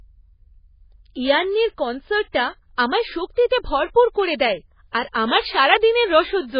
ইয়ান্নির কন্সার্টটা আমায় শক্তিতে ভরপুর করে দেয় আর আমার সারাদিনের রসদ